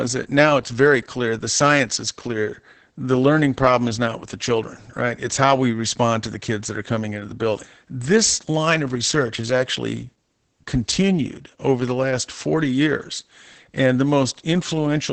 is that now it's very clear, the science is clear. The learning problem is not with the children, right? It's how we respond to the kids that are coming into the building. This line of research has actually continued over the last 40 years. And the most influential